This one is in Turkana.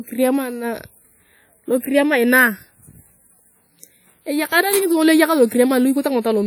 lokiriama inaa, eyakanisa ngitunga lu eyasi lokiriama iu ikote ta